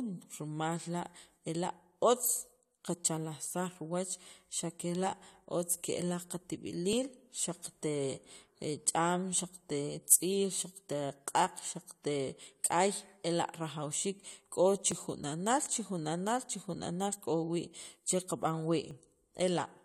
rimal la' ela' otz qachalajsaj riwach xa' kela' otz ke'l laj qatib'iliil xaqt ch'aam, xaqt e tz'iil xaqt q'aq xaqt k'ay ela' rajawxiik k'o chijuna'naal chijuna'naal chijuna'nal k'o wii' che qab'an wii' ela'.